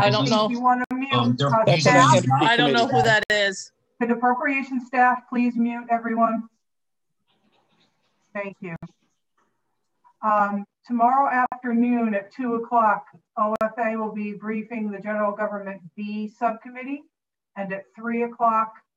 I don't know. You want to mute? Um, staff. I don't know who that is. Could appropriation staff please mute everyone? Thank you. Um, tomorrow afternoon at two o'clock, OFA will be briefing the General Government B subcommittee. And at three o'clock,